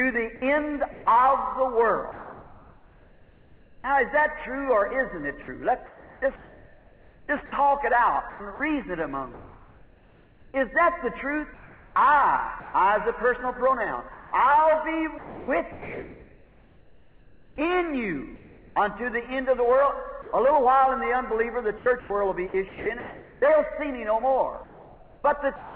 to the end of the world. Now, is that true or isn't it true? Let's just, just talk it out and reason it among us. Is that the truth? I, I a personal pronoun. I'll be with you, in you, unto the end of the world. A little while in the unbeliever, the church world will be issued in, and they'll see me no more. But the